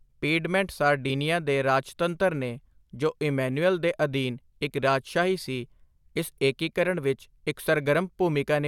Piedmont Sardinia ਦੇ ਰਾਜਤੰਤਰ ਨੇ ਜੋ ਇੱਮਾਨੁਏਲ ਦੇ ਅਧੀਨ ਇਕ ਰਾਜਸ਼ਾਹੀ ਸੀ ਇਸ ਏਕੀਕਰਣ ਵਿਚ ਇਕ ਸਰਗਰਮ ਭੂਮਿਕਾ